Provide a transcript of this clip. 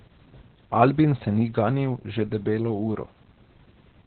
Albin se ni ganil že debelo uro.